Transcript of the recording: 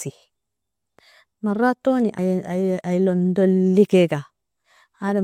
maratoni ayilondolikiga adamga